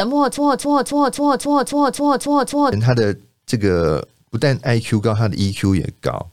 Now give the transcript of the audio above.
默成人他的这个不但 IQ 高，他的 EQ 也高。